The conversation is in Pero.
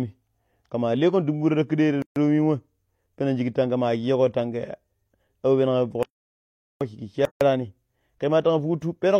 ka ma likkon dumboi ta takkidei ta toomimo penen shik tangai ma chikko tangai abo fok ɓuk shi sherani kema tan futu peeniko